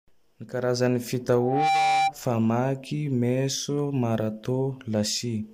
Ny karazagne fitaova: famaky, meso, maratô, lasy.